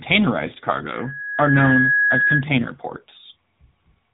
containerized cargo are known as container ports.